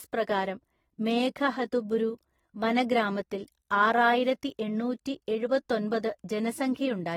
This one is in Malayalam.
പ്രകാരം, മേഘഹതുബുരു വനഗ്രാമത്തിൽആറായിരത്തിഎണ്ണൂറ്റിഎഴുപത്തൊന്‍പത് ജനസംഖ്യയുണ്ടായിരുന്നു.